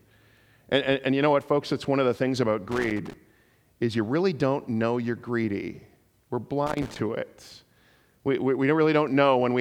And, and, and, you know what, folks? That's one of the things about greed is you really don't know you're greedy. We're blind to it. We, we, we really don't know when we